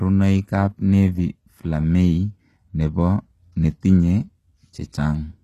kabarunoikap Nevi Flammei nepo netinyee chechang?